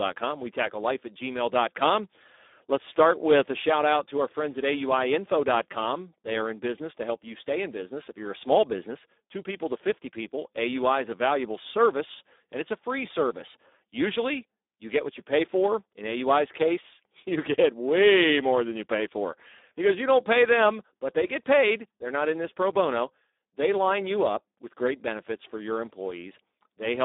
gmail.com. We tackle life at gmail.com. Let's start with a shout out to our friends at AUIinfo.com. They are in business to help you stay in business. If you're a small business, two people to 50 people, AUI is a valuable service and it's a free service. Usually, you get what you pay for. In AUI's case, you get way more than you pay for because you don't pay them, but they get paid. They're not in this pro bono. They line you up with great benefits for your employees. They